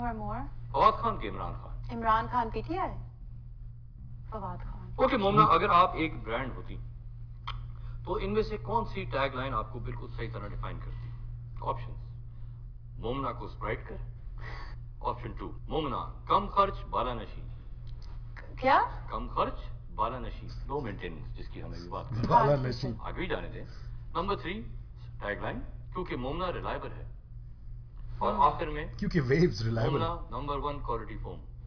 her more Fawad Khan के Imran Khan Imran Khan PTI Fawad Khan okay मोमना अगर आप एक ब्रांड होती तो इनमें से कौन सी टैगलाइन आपको बिल्कुल सही तरह डिफाइन करती ऑप्शंस मोमना को स्प्राइट कर ऑप्शन टू मुंगना कम खर्च वाराणसी क्या कम खर्च वाराणसी लो मेंटेनेंस जिसकी हमें भी बात वाराणसी आगे जाने दें नंबर थ्री टैगलाइन क्योंकि मुंगना रिलायबल है और हाँ। आखिर में क्योंकि वेव्स रिलायबल मुंगना नंबर वन क्वालिटी फोम